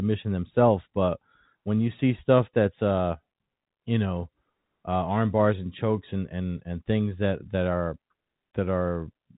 submission themselves. But when you see stuff that's uh, you know, uh, arm bars and chokes and and and things that that are that are